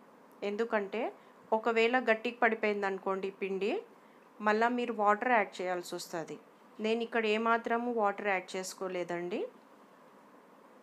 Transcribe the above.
ఎందుకంటే ఒకవేళ గట్టికి పడిపోయింది అనుకోండి పిండి మళ్ళీ మీరు వాటర్ యాడ్ చేయాల్సి వస్తుంది నేను ఇక్కడ ఏమాత్రము వాటర్ యాడ్ చేసుకోలేదండి